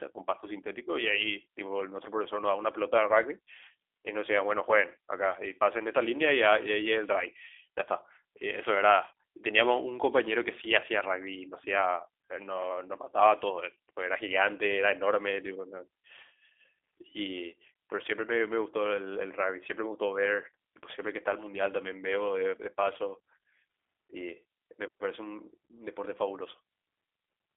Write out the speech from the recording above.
con pasto sintético, y ahí, tipo, nuestro profesor nos daba una pelota de rugby y nos decían, bueno, jueguen acá y pasen esta línea y, ahí el drive. Ya está. Y eso era. Teníamos un compañero que sí hacía rugby, nos, hacía, no, nos mataba todo. pues era gigante, era enorme. tipo, no- y, pero siempre me, me gustó el, el rugby, siempre me gustó ver. Pues siempre que está el mundial también veo de, de paso y me parece un deporte fabuloso.